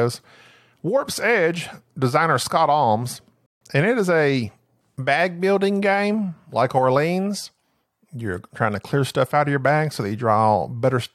Warp's Edge designer Scott Almes, and it is a bag building game like Orleans. You're trying to clear stuff out of your bag so that you draw better